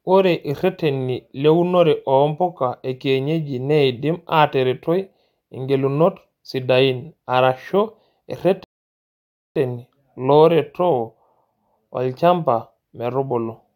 Ore ireteni leunore oo mpuka ekienyeji neidim ataretooi ingelunot sidain arashu ireteni looreto olchamba metubulu.